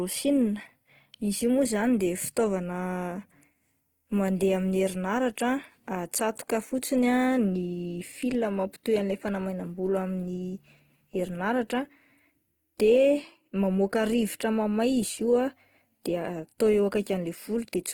brôsina, izy io mo zany de fitaovana mandeaha amin'ny herinaratra atsatoka fotsiny ah ny fil mampitohy an'ilay fanamainam-bolo amin'ny herinaratra ah de mamoaka rivotra mamay izy io ah de atao eo akaikan'le volo de